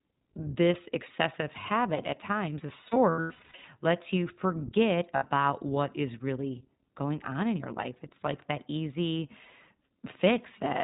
This excessive habit at times, a source, lets you forget about what is really going on in your life. It's like that easy fix